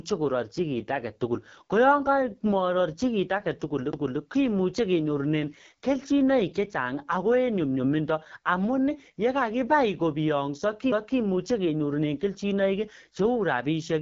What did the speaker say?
kororchi kit agetugul koyon komororchi kit agetuguli kimuche kenyorunen kelchinoik chechang ii akoenyunyumindo amuni yekakibai kobiongso kimuche kenyorunen kelchinoiki cheu rapishek